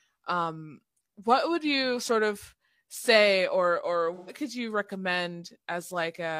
um what would you sort of say or or what could you recommend as like a